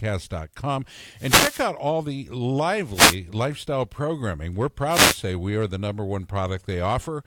and check out all the lively lifestyle programming. We're proud to say we are the number one product they offer,